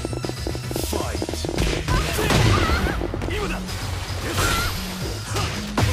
いいト